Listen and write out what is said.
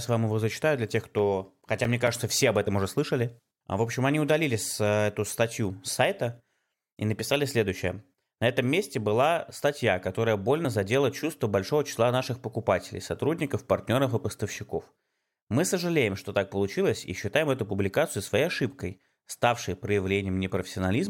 вам его зачитаю для тех, кто... Хотя, мне кажется, все об этом уже слышали. А, в общем, они удалили с, э, эту статью с сайта и написали следующее. На этом месте была статья, которая больно задела чувство большого числа наших покупателей, сотрудников, партнеров и поставщиков. Мы сожалеем, что так получилось, и считаем эту публикацию своей ошибкой, ставшей проявлением непрофессионализма